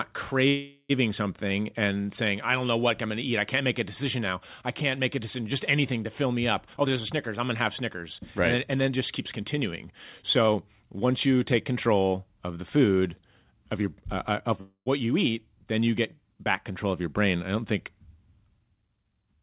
not craving something and saying, I don't know what I'm going to eat. I can't make a decision now. I can't make a decision, just anything to fill me up. Oh, there's a Snickers. I'm going to have Snickers. Right. And then, and then just keeps continuing. So once you take control of the food, of your uh, uh, of what you eat, then you get back control of your brain. I don't think